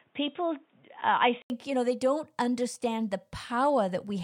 People, uh, I think, you know, they don't understand the power that we